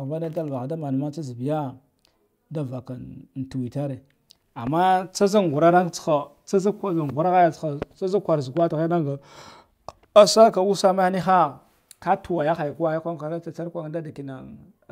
avanadalva nda mana mana tsekabiya ndavakan twowe tari, amma tsazan ngura tsuku tsazak zan ngurare tsahu asaka usame innikha kan duwan yakhaya dadakinan